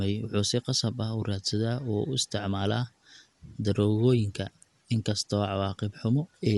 wuxuu si qasab ah u raadsadaa oo u isticmaala daroogooyinka, inkastoo cawaaqib xumo ay